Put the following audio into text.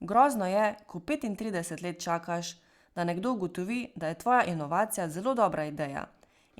Grozno je, ko petintrideset let čakaš, da nekdo ugotovi, da je tvoja inovacija zelo dobra ideja